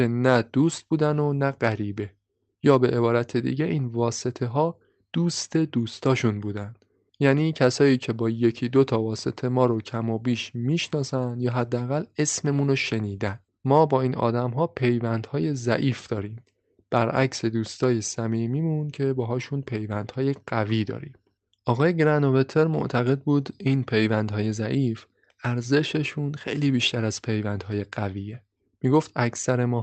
نه دوست بودن و نه غریبه یا به عبارت دیگه این واسطه ها دوست دوستاشون بودن یعنی کسایی که با یکی دو تا واسطه ما رو کم و بیش میشناسن یا حداقل اسممون رو شنیدن ما با این آدم ها های ضعیف داریم برعکس دوستای صمیمیمون که باهاشون های قوی داریم آقای گرانوتر معتقد بود این پیوندهای ضعیف ارزششون خیلی بیشتر از پیوندهای قویه. میگفت اکثر